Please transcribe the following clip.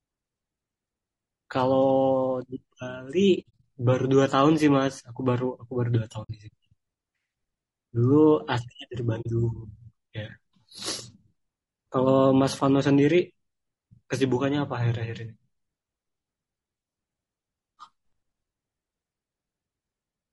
kalau di Bali baru dua tahun sih Mas, aku baru aku baru dua tahun sih. Dulu aslinya dari Bandung. Ya. Kalau Mas Fano sendiri kesibukannya apa akhir-akhir ini?